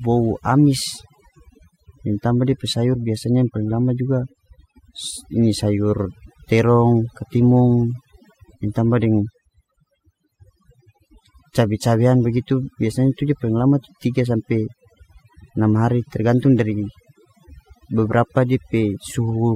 bobou amis deng tamba depe sayur biasanya yang paling lama juga ini sayur terong katimun deng tamba deng cabe-cabean bagitu biasanya tu dia paling lama tu tiga sampe enam hari tergantung dari beberapa depe suhu